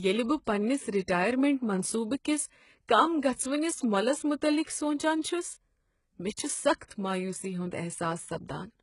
ییٚلہ بہٕ پنٛنس رٹایرمینٹ منصوبہٕ کس کم گژھوِنس مۄلس متعلق سونچان چھُس ،مےٚ چھُ سخت مایوٗسی ہُنٛد احساس سپدان۔